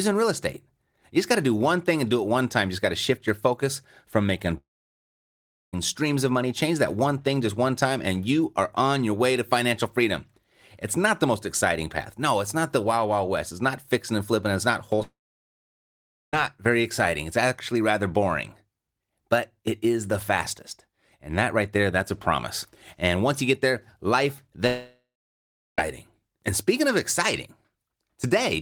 using real estate. You just got to do one thing and do it one time. You just got to shift your focus from making making streams of money. Change that one thing just one time, and you are on your way to financial freedom. It's not the most exciting path. No, it's not the wild, wild west. It's not fixing and flipping. It's not wholesaling. not very exciting. It's actually rather boring, but it is the fastest. And that right there, that's a promise. And once you get there, life then exciting. And speaking of exciting, Today,